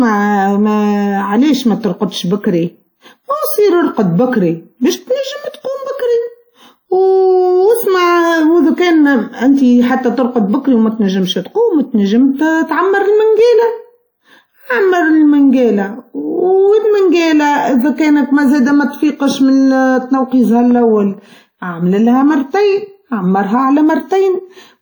إسمع ما عليش ما ترقدش بكري او صير إرقد بكري مش تنجم تقوم بكري واسمع وذو كان انتي حتى ترقد بكري وما تنجمش تقوم تنجم تعمر المنجالة اعمر المنجالة والمنجالة اذا كانك ما زادها ما تفيقش من تنوقزها الاول اعمل لها مرتين اعمرها على مرتين.